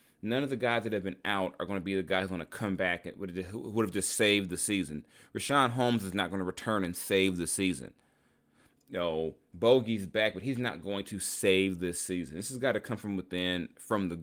none of the guys that have been out are going to be the guys who are going to come back and would have, would have just saved the season. Richaun Holmes is not going to return and save the season. No, Bogi's back, but he's not going to save this season. This has got to come from within, from the